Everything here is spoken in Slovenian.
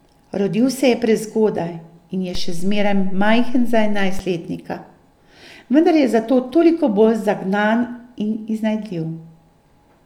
Rodil se je prezgodaj in je še zmeraj majhen za enajstletnika, vendar je zato toliko bolj zagnan in iznajdljiv.